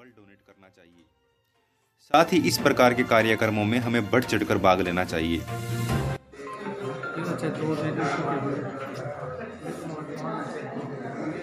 साथ ही इस प्रकार के कार्यक्रमों में हमें बढ़ चढ़कर भाग लेना चाहिए